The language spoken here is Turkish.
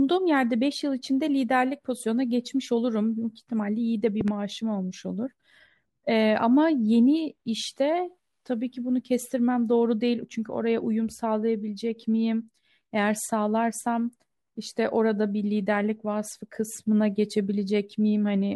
bulunduğum yerde 5 yıl içinde liderlik pozisyonuna geçmiş olurum. Büyük ihtimalle iyi de bir maaşım olmuş olur. Ee, ama yeni işte tabii ki bunu kestirmem doğru değil. Çünkü oraya uyum sağlayabilecek miyim? Eğer sağlarsam işte orada bir liderlik vasfı kısmına geçebilecek miyim? Hani